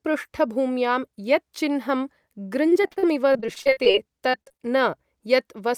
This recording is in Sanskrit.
श्वेतपृष्ठभूम्यां यत् चिह्नं गृञ्जकमिव दृश्यते तत् न यत्